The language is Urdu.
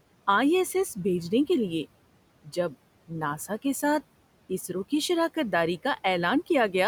آئی ایس ایس بھیجنے کے لیے جب ناسا کے ساتھ اسرو کی شراکت داری کا اعلان کیا گیا